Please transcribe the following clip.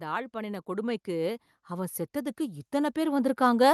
ஆள் பண்ணின கொடுமைக்கு அவன் செத்ததுக்கு இத்தன பேர் வந்திருக்காங்க.